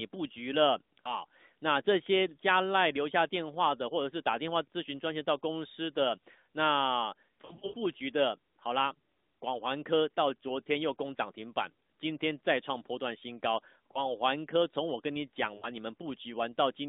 布局了。啊，那这些加 line 留下电话的，或者是打电话咨询专线到公司的，那同步布局的，好啦，广环科到昨天又攻涨停板。今天再创波段新高，广环科从我跟你讲你们布局完到今